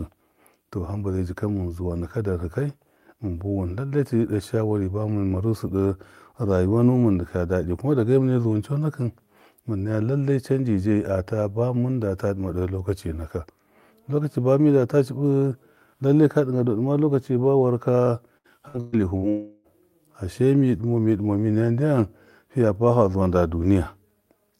tɔ hamba zai jika mɨn zuwa naka darhɨ kai mɨn suwɨn lallai tiji de shawari ba minn marusɨ ɗe rayuwa nuwɨn mɨn dɨkaya daɗɨ, kuma dege mɨne zuwɨn cɔnakṫn mṫn naya lallai canji jeyi at aba mṫndata dɨmau ɗe lɔkaci naka lɔkaci ba midata cɨbɨ lallai ka dɨnga du a ɗɨma lɔkacṫ ba war ka hankalifu mɔyu, ashe mi dɨmau midimau mi naya ndyan fiya pa fa zuwa nde yi